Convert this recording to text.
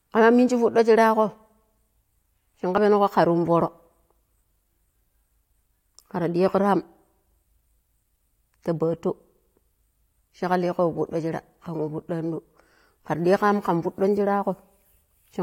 kama minji fuɗo shira go shinga pengo kar yun fooro kar digru am ti bato shi ka ligo wa fuɗo shira kan wa fuɗo anɗo kar ɗigoo am kan foɗurun sira go